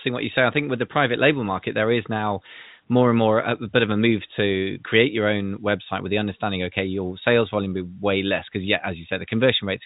what you say. I think with the private label market, there is now more and more a bit of a move to create your own website with the understanding, okay, your sales volume will be way less because, yeah, as you said, the conversion rates